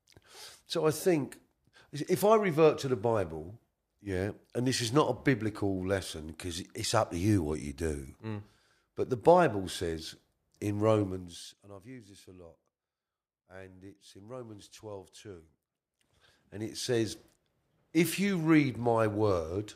so I think if I revert to the Bible, yeah, and this is not a biblical lesson because it's up to you what you do. Mm. But the Bible says in Romans, and I've used this a lot, and it's in Romans 12 2, and it says, If you read my word,